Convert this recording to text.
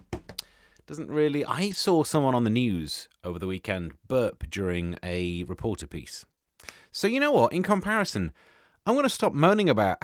Doesn't really. I saw someone on the news over the weekend burp during a reporter piece. So, you know what? In comparison, I'm going to stop moaning about